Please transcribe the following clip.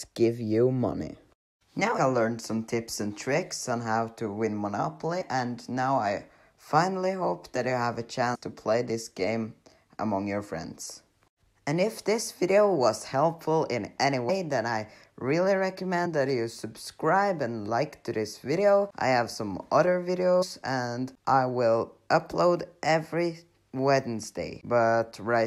give you money. Now have learned some tips and tricks on how to win Monopoly and now I finally hope that you have a chance to play this game among your friends. And if this video was helpful in any way, then I really recommend that you subscribe and like to this video. I have some other videos and I will upload every Wednesday. But right